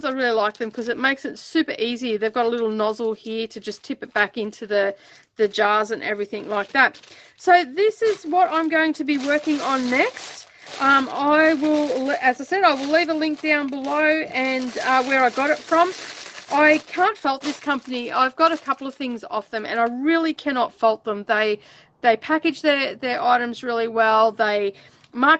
I really like them because it makes it super easy they've got a little nozzle here to just tip it back into the the jars and everything like that so this is what I'm going to be working on next um, I will, as I said, I will leave a link down below and uh, where I got it from. I can't fault this company. I've got a couple of things off them and I really cannot fault them. They they package their, their items really well. They mark